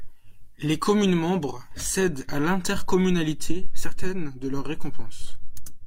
Les communes membres cèdent à l'intercommunalité certaines de leurs compétences.